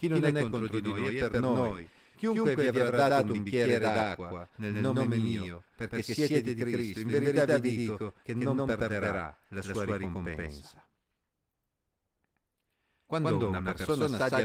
Chi non è contro di noi è per noi. Chiunque vi avrà dato un bicchiere d'acqua nel nome mio, perché siete di Cristo, in verità vi dico che non perderà la sua ricompensa. Quando una persona sa